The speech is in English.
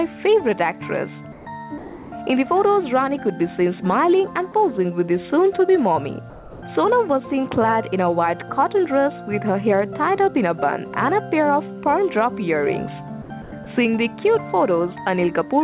favorite actress. In the photos, Rani could be seen smiling and posing with the soon to be mommy. Sonam was seen clad in a white cotton dress with her hair tied up in a bun and a pair of pearl drop earrings. Seeing the cute photos, Anil Kapoor